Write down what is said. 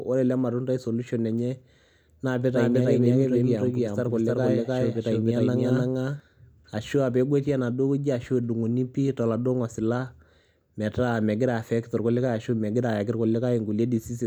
ore ele matundai solution enye naa piitayuni ake pee mitoki aiambukiza irkulikai ashu piitayuni aanang'aa ashu aa peegweti enaduo wueji ashu edung'uni pii toladuo ng'osila metaa megira aiaffect irkulikai ashu megira ayaki irkulikai inkulie diseases